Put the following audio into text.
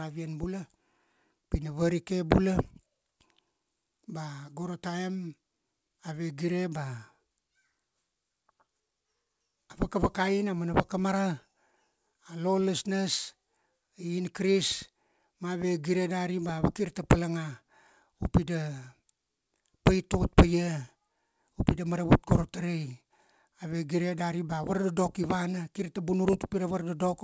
ravian bula, pi na varike bula ba, go ra taim, ave gire ba, a vakavakaina, auamana vakamara, a lawlessness, i increase, ma ave gire dari ba vakir ta palanga, upi da pait ot paia, upi da maravut go ra tarai, ave gire dari ba vardodoko i vana, kirta bunurut upi ra vardodoko,